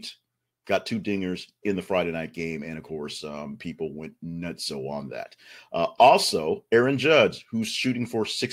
got two dingers in the Friday night game. And of course, um, people went nuts so on that. Uh, also, Aaron Judge, who's shooting for